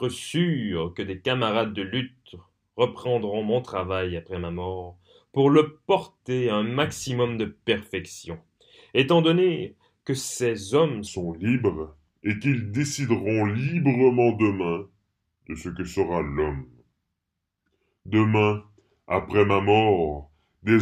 sûr que des camarades de lutte reprendront mon travail après ma mort pour le porter à un maximum de perfection. Étant donné que ces hommes sont libres et qu'ils décideront librement demain de ce que sera l'homme. Demain, après ma mort, des